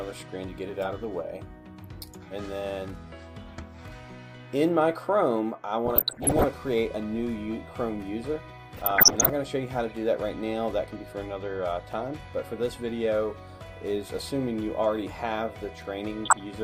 another screen to get it out of the way. And then in my Chrome, I want to you want to create a new Chrome user. Uh, I'm not going to show you how to do that right now. That can be for another uh, time. But for this video, is assuming you already have the training user